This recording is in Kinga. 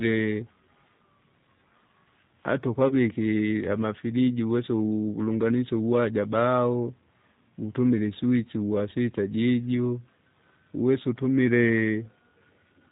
ata ukavike amafiriji wwese u- ulunganise uwaja baho, utumile iswichi, uswasisa jijo, uweseutumile,